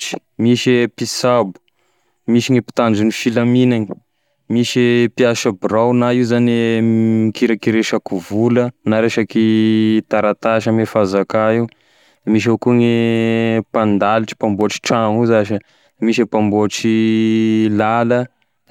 misy mpisabo, misy gne mpitondro ny filaminagny, misy e mpiasa birao na io zany e mikirakira resaky vola na resaky taratasy ame fanzaka io, misy avao koa gne mpandalotry mpamboatry trano io zashy, misy mpamboatry lala